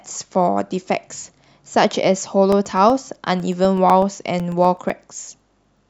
for defects such as hollow tiles uneven walls and wall cracks